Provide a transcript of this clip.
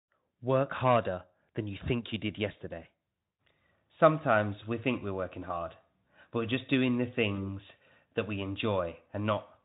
Work harder than you think you did yesterday. Sometimes we think we're working hard, but we're just doing the things that we enjoy and not